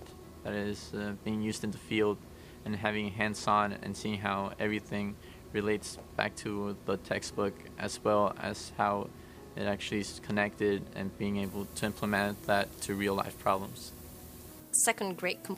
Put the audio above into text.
that is uh, being used in the field and having hands-on and seeing how everything relates back to the textbook as well as how it actually is connected and being able to implement that to real life problems second great